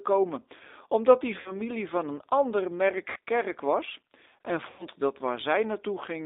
komen, omdat die familie van een ander merk kerk was en vond dat waar zij naartoe gingen